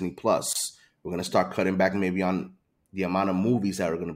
Plus. We're going to start cutting back maybe on the amount of movies that are going to